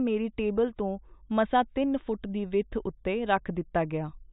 ਮੇਰੀ ਟੇਬਲ ਤੋਂ ਮਸਾਂ ਤਿੰਨ ਫੁਟ ਦੀ ਵਿੱਥ ਉਤੇ ਰੱਖ ਦਿੱਤਾ ਗਿਆ.